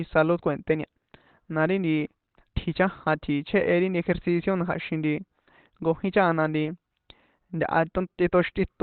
salud kuènténi na ti nti tji̱ chajan tji̱chéhe ri ejercicio na kja̱xin nkojin chajan na nti ntaha to tꞌiton